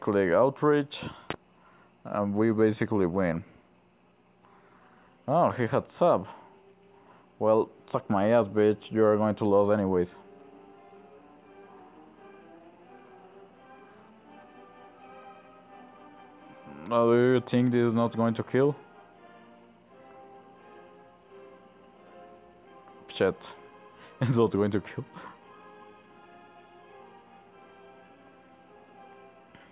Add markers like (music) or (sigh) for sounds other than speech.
click outreach and we basically win oh he had sub well suck my ass bitch you're going to lose anyways Oh, do you think this is not going to kill shit (laughs) it's not going to kill